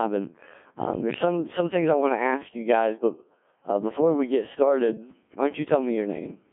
and um, there's some some things I want to ask you guys, but uh, before we get started, why don't you tell me your name?